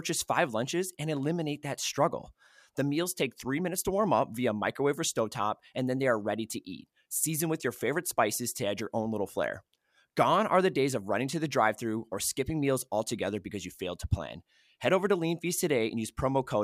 purchase five lunches, and eliminate that struggle. The meals take three minutes to warm up via microwave or stovetop, and then they are ready to eat. Season with your favorite spices to add your own little flair. Gone are the days of running to the drive through or skipping meals altogether because you failed to plan. Head over to Lean Feast today and use promo code